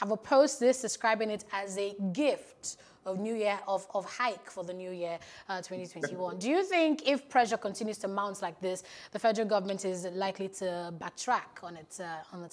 have opposed this, describing it as a gift of new year of, of hike for the new year uh, 2021. Do you think if pressure continues to mount like this, the federal government is likely to backtrack on its uh, on its